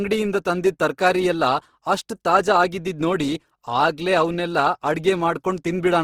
ಅಂಗ್ಡಿಯಿಂದ ತಂದಿದ್ ತರ್ಕಾರಿ ಎಲ್ಲ ಅಷ್ಟ್ ತಾಜಾ ಆಗಿದ್ದಿದ್ ನೋಡಿ ಆಗ್ಲೇ ಅವ್ನೆಲ್ಲ ಅಡ್ಗೆ ಮಾಡ್ಕೊಂಡ್ ತಿಂದ್ಬಿಡಣ